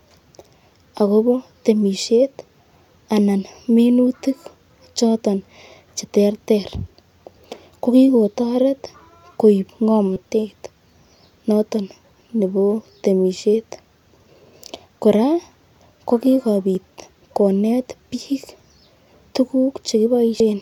agobo temisiiet anan minutik choton che ter ter ko kigotoret koib ng'omnatet noton nebo temisiet. Kora ko kigobit konet biik tuguk che kiboisien